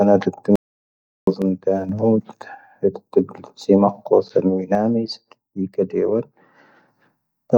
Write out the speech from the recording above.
ⵜⴰⵏⵡ. ⵜⴽⵡⵣⵏ ⵙⵢⵎⵇⵡⵣⵏ ⵡⵢⵏⴰⵎⵢⵙ. ⵜⵢ ⴽⴷⵢⵔ. ⵜⴰⵡⵜⴽ ⵎⴰ ⵢⴷⵀⵡ. ⵜⴷⵢ ⵜⴷⵔⵏ. ⵜⵢ